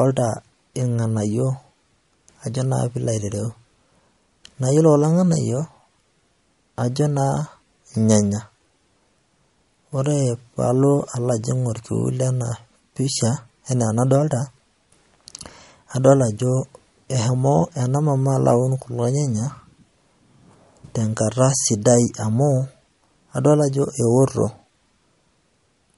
nadolita irng'anayio ajo naa piilo aitereu. Naa iyiolo kulo ng'anayio ajo naa ilnyanya. Ore paalo ajo aing'urr orkiu lena pisha, enadolita, adol ajo eshomo ena maama aun kulo nyanya tenkata sidai amu adol ajo ewoto